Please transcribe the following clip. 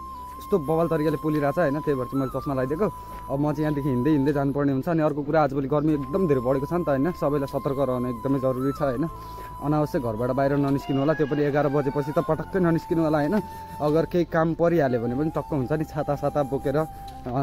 यस्तो बबल तरिकाले पोलिरहेछ होइन त्यही भएर चाहिँ मैले चस्मा लगाइदिएको अब म चाहिँ यहाँदेखि हिँड्दै हिँड्दै जानुपर्ने हुन्छ अनि अर्को कुरा आजभोलि गर्मी एकदम धेरै बढेको छ नि त होइन सबैलाई सतर्क रहनु एकदमै जरुरी छ होइन अनावश्यक घरबाट बाहिर ननिस्किनु होला त्यो पनि एघार बजेपछि त पटक्कै ननिस्किनु होला होइन अगर केही काम परिहाल्यो भने पनि टक्क हुन्छ नि छाता साता बोकेर